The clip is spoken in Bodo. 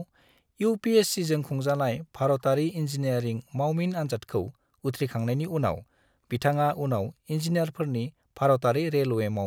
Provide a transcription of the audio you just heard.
यूपीएससीजों खुंजानाय भारतारि इंजीनियरिं मावमिन आनजादखौ उथ्रिखांनायनि उनाव, बिथाङा उनाव इंजीनियारफोरनि भारतारि रेलवे